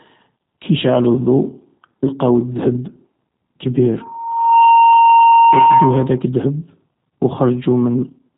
كي شعلو الضوء، القاو ذهب كبير، و رفدو هذاك الذهب وخرجو من